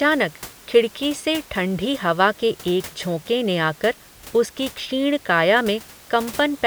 अचानक, खिड़की से ठण्ढी हवा के एक झोंके ने आकर, उसकी क्षीण काया में, कम्पन